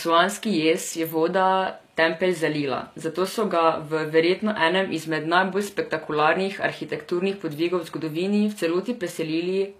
Asuanski jez, bi voda tempelj zalila, zato so ga, v verjetno enem izmed najbolj spektakularnih arhitekturnih podvigov v zgodovini, v celoti preselili